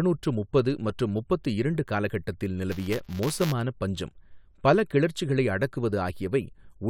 அறுநூற்று முப்பது மற்றும் முப்பத்து இரண்டு காலகட்டத்தில் நிலவிய மோசமான பஞ்சம், பல கிளர்ச்சிகளை அடக்குவது ஆகியவை